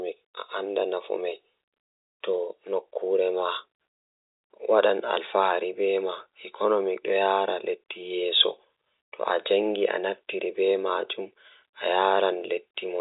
e finance, sabu ɓe waawi nyawtude laamɗe e rewɓe ngal. Ko fowru sabu waɗi e hoore laamɗe e hokkude ngal ɗiɗi ko ndiyam sabu rewɓe ɓe